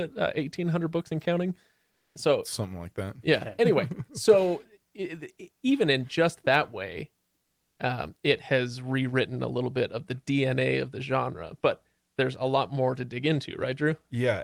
it? Uh, eighteen hundred books and counting. So something like that. Yeah. Anyway, so even in just that way, um, it has rewritten a little bit of the DNA of the genre. But there's a lot more to dig into, right, Drew? Yeah,